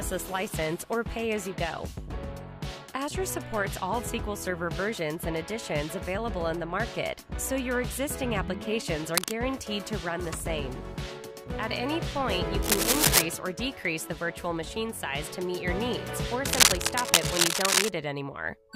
license or pay as you go. Azure supports all SQL Server versions and editions available in the market, so your existing applications are guaranteed to run the same. At any point, you can increase or decrease the virtual machine size to meet your needs, or simply stop it when you don't need it anymore.